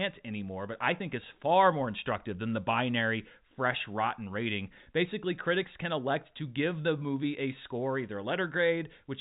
anymore, but I think is far more instructive than the binary fresh rotten rating. Basically, critics can elect to give the movie a score, either a letter grade, which